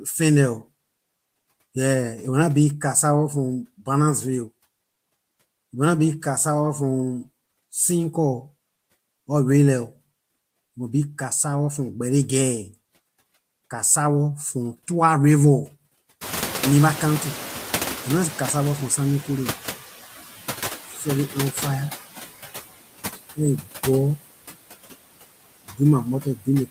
fendall oh, yeah, aay mon nah be cassava from barnesville oh, aay mon nah be cassava from sinkor oh or redlight oh. It mon be cassava from belegea, cassava from tuah river, nimba county, dah nah cassava from sanniequelle oh, set it on fire let it boil, bring my mortar bring ley